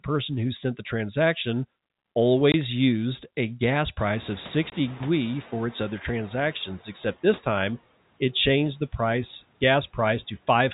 person who sent the transaction always used a gas price of 60 gwei for its other transactions, except this time it changed the price gas price to 500